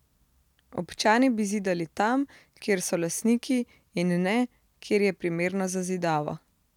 Občani bi zidali tam, kjer so lastniki, in ne, kjer je primerno za zidavo.